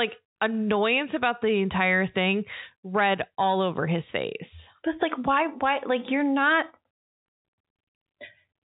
like annoyance about the entire thing read all over his face. But it's like why why like you're not